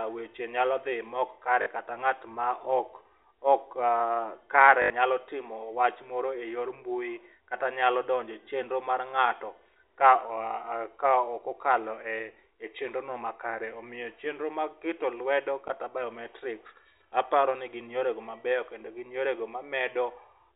weche nyalo dhi ma ok kare, kata ng'at ma ok ok kare nyalo timo wach moro e yor mbui ,kata nyalo donje chenro mar ng'ato ka ka okokale chenro no makare .Omiyo chenro mag keto lwedo kata biometrics aparo ni gin yore go mabeyo kendo gin yorego mamedo